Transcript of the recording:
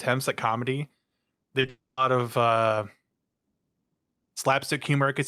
attempts at comedy. They lot of uh, slapstick humor, I guess